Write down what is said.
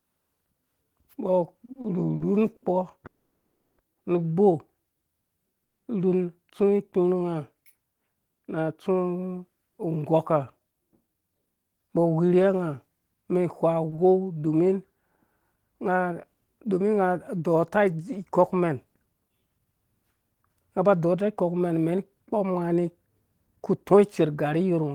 arhurhu ukpɔ nu ubo rhun atsu ikpurhunga na atsu ngɔka umbɔ agwirha unga umen ihwa uwou domin unga domi unga adɔɔta ikɔkmɛn unga aba adɔɔta ikokmen umen ikpom unga ni iku itɔ itser ugari iyorngo